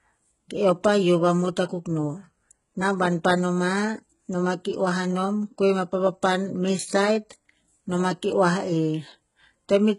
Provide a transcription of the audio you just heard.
ke eo pa ioh vamot akuk no. Namban pa noma, noma ki oah nom kua ma pa papan meh sait, nom ki oah rer. Tem ito